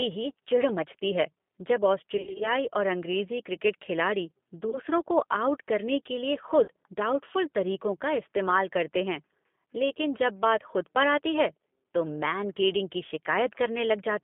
ही चिढ़ मचती है जब ऑस्ट्रेलियाई और अंग्रेज़ी क्रिकेट खिलाड़ी दूसरों को आउट करने के लिए खुद डाउटफुल तरीकों का इस्तेमाल करते हैं, लेकिन जब बात खुद पर आती है, तो मांकडिंग की शिकायत करने लग जाते